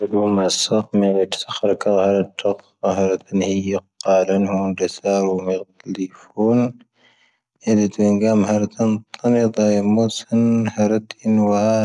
ⵡⵓⴽ ⵎⴰⵢⴰ ⵙⴰⴻⴼ ⵣⴰⵀⴰⵔⴰⵜ ⵏⴰⵀⵉⵢⴻ ⵡⴰⴽⴽⴰⵍⴰⵏ ⵉⵏ ⵜⴰⵙⴰⵀⵓⵎⴰⵏ ⵉⴽⵍⵉⵣⵡⵓⵏ ⵉⵏⵉ ⵜⴻⵏⴳⴰⵏ ⴻⵏⴻ ⵜⴰⵏ ⵜⴰⵏⵉⵎ ⵎⵓⵀⵙⵉⵎ ⴰⵏⵉ ⵜⵏ ⵡⴰⵀⴰ